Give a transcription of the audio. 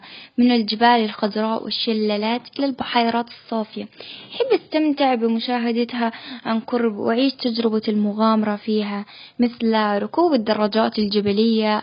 من الجبال الخضراء والشلالات للبحيرات الصافية، أحب أستمتع بمشاهدتها عن قرب، أعيد تجربة المغامرة فيها، مثل ركوب الدراجات الجبلية،